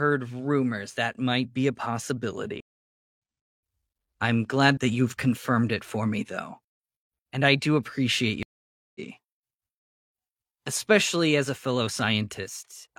heard rumors that might be a possibility. I'm glad that you've confirmed it for me, though. And I do appreciate your honesty especially as a fellow scientist,